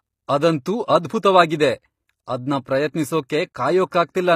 ಅದಂತೂ ಅದ್ಭುತ್ವಾಗಿದೆ! ಅದ್ನ ಪ್ರಯತ್ನಿಸೋಕೆ ಕಾಯೋಕಾಗ್ತಿಲ್ಲ